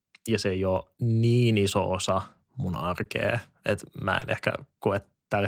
ja se ei ole niin iso osa mun arkea, että mä en ehkä koe tällä